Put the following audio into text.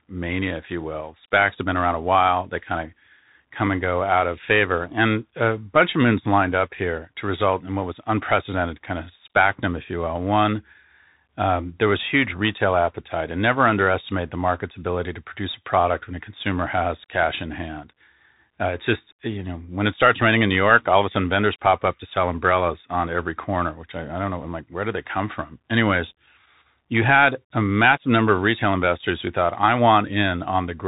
mania, if you will. SPACs have been around a while. They kind of come and go out of favor. And a bunch of moons lined up here to result in what was unprecedented kind of SPACnum, if you will. One, um, there was huge retail appetite, and never underestimate the market's ability to produce a product when a consumer has cash in hand. Uh, it's just you know when it starts raining in New York, all of a sudden vendors pop up to sell umbrellas on every corner, which I, I don't know. I'm like, where do they come from? Anyways, you had a massive number of retail investors who thought, I want in on the